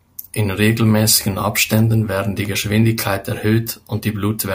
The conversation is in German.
In regelmäßigen Abständen werden die Geschwindigkeit erhöht und die Blutwerte